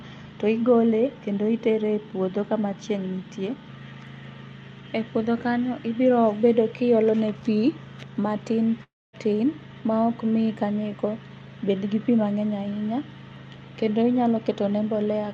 to igole kendo itere e puodho kama chieng' ntie.E puodho kanyo ibirobedo kiolone pii matin matin maokmii kanyo eko bedgi pii mang'eny ainya kendo inyaloketone mbolea